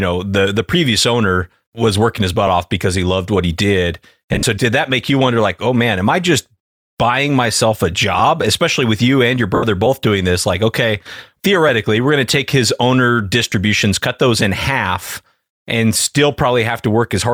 know the the previous owner was working his butt off because he loved what he did, and so did that make you wonder like, oh man, am I just buying myself a job, especially with you and your brother both doing this? Like, okay, theoretically, we're going to take his owner distributions, cut those in half, and still probably have to work as hard